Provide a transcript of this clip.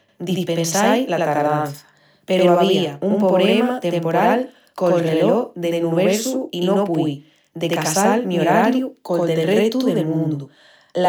"Dispensai la tardança, peru avía un pobrema temporal col relós del nuversu i no pui de casá'l mi orariu col del restu del mundu. La